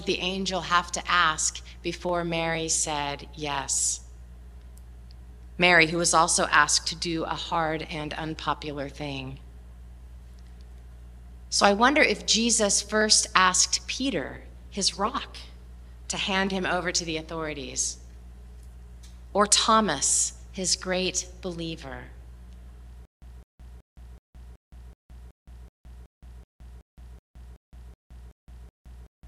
the angel have to ask before Mary said yes? Mary, who was also asked to do a hard and unpopular thing. So I wonder if Jesus first asked Peter, his rock, to hand him over to the authorities, or Thomas, his great believer, community.